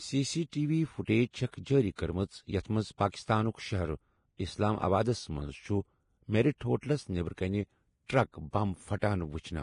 C C T V footage چھَکھ جٲری کٔرمٕژ یَتھ منٛز پاکستانُک شَہر اسلام آبادَس منٛز چھُ میریٹ ہوٹلَس نٮ۪برٕ کَنۍ ٹرک بم پھٹان ؤچھنہٕ